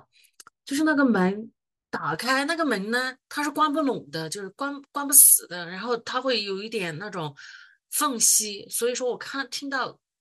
就是那个门打开，那个门呢，它是关不拢的，就是关关不死的，然后它会有一点那种缝隙，所以说我看听到